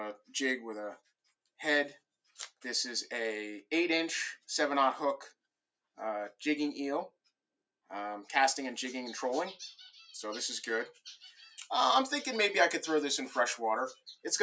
jig with a head. This is a 8-inch, 7-aught hook uh, jigging eel. Um, casting and jigging and trolling. So this is good. Uh, I'm thinking maybe I could throw this in fresh water. It's